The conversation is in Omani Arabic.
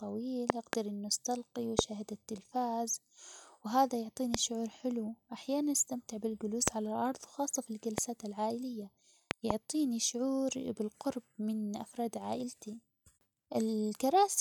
طويل أقدر إنو أستلقي وأشاهد التلفاز وهذا يعطيني شعور حلو، أحياناً أستمتع بالجلوس على الأرض وخاصة في الجلسات العائلية يعطيني شعور بالقرب من أفراد عائلتي الكراسي